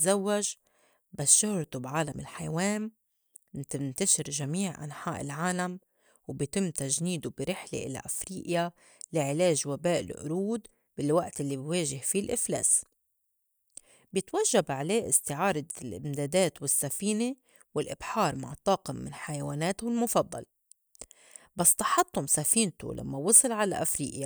تتزوّج، بس شِهرتو بي عالم الحيوان بتنتشر جميع أنحاء العالم وبي تِم تجنيدو بي رحلة الى أفريقيا لِعِلاج وباء القرود بالوقت الّي بي واجه في الإفلاس بيتوجّب عليه استعارة الإمدادات والسّفينة والإبحار مع طاقم من حيواناته المُفضّلة بس تحطُّم سفينته لمّا وصل على أفريقيا.